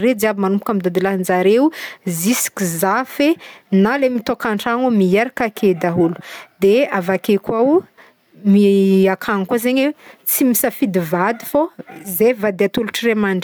jiaby magnomboka amy dadilahinjareo juska zafy e na lay mitôkantragno miaraka ake daholo de avake koa o mi- akagny koa zegny e tsy misafidy vady fô zay vady atolotry ray amandregny